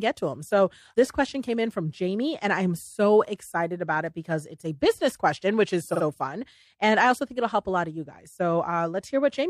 get to them. So, this question came in from Jamie, and I'm so excited about it because it's a business question, which is so fun. And I also think it'll help a lot of you guys. So, uh, let's hear what Jamie